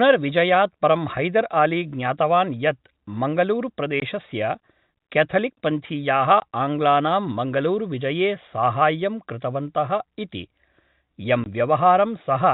पुनर्विजयात् परं हैदर् अली ज्ञातवान् यत् मङ्गलूरुप्रदेशस्य क्याथलिक्पन्थीयाः आङ्ग्लानां मङ्गलूरुविजये साहाय्यं कृतवन्तः इति, यं व्यवहारं सः